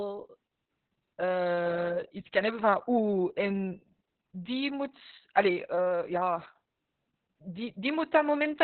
eh, iets kan hebben van oeh, en die moet. Allee, eh, ja. Die, die moet dat moment